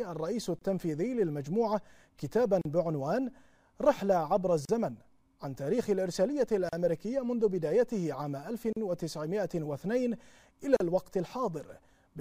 الرئيس التنفيذي للمجموعة كتابا بعنوان رحلة عبر الزمن عن تاريخ الإرسالية الأمريكية منذ بدايته عام 1902 إلى الوقت الحاضر